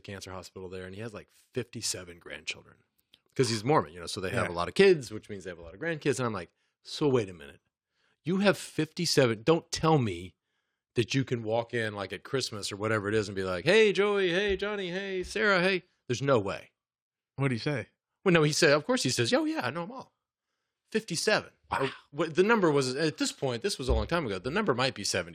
cancer hospital there, and he has like fifty seven grandchildren because he's Mormon, you know. So they have yeah. a lot of kids, which means they have a lot of grandkids. And I'm like, so wait a minute, you have fifty seven. Don't tell me that you can walk in like at Christmas or whatever it is and be like, hey, Joey, hey, Johnny, hey, Sarah, hey. There's no way. What did he say? Well, no, he said, of course he says, oh, yeah, I know them all. 57. Wow. Or, the number was, at this point, this was a long time ago. The number might be